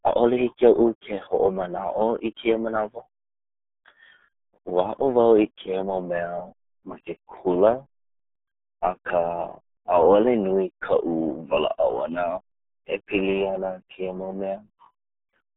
ʻanʻole hiki iaʻu ke hoʻomanaʻo i kēia manawa. Ua aʻo wau i kekahi mau mea ma ke kula akā ʻaʻole nui kaʻu walaʻau ana e pili kēia mau mea.